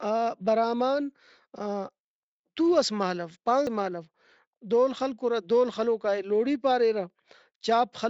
برامان تُو ئس مالو پانزدہ مالو دھول خلکُرہ دھول خلوکائے لوڑی پاریرہ چاپ